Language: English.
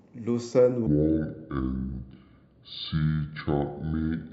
Lucien Wang and See Chak Mun